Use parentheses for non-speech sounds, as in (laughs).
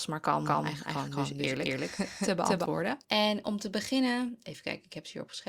maar kan, eigenlijk gewoon dus eerlijk, (laughs) te beantwoorden. En om te beginnen, even kijken, ik heb ze hier opgeschreven,